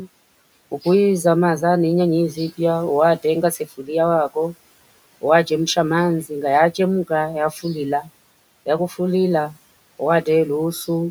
Ukuiza maza ni ina njizibia, watenga sefulia wako, wachemusha manzi, nga yachemuka ya afulila. Ya kufulila, watelusu,